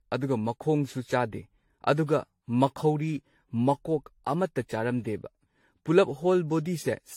ꯑꯗꯨꯒ ꯃꯈꯣꯡꯁꯨ ꯆꯥꯗꯦ ꯑꯗꯨꯒ ꯃꯈꯧꯔꯤ ꯃꯀꯣꯛ ꯑꯃꯇ ꯆꯥꯔꯝꯗꯦꯕ ꯄꯨꯂꯞ ꯍꯣꯜ ꯕꯣꯗꯤꯁꯦ